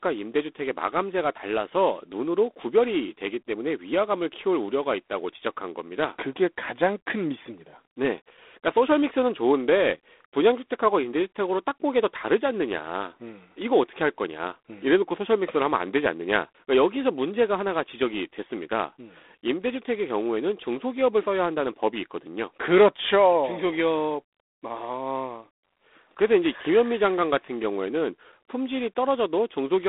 임대주택의 마감재가 달라서 눈으로 구별이 되기 때문에 위화감을 키울 우려가 있다고 지적한 겁니다. 그게 가장 큰 미스입니다. 네. 그러니까 소셜 믹스는 좋은데 분양주택하고 임대주택으로 딱 보기에도 다르지 않느냐. 음. 이거 어떻게 할 거냐. 음. 이래놓고 소셜 믹스를 하면 안 되지 않느냐. 그러니까 여기서 문제가 하나가 지적이 됐습니다. 음. 임대주택의 경우에는 중소기업을 써야 한다는 법이 있거든요. 그렇죠. 중소기업 아 그래서 이제 김현미 장관 같은 경우에는 품질이 떨어져도 중소기업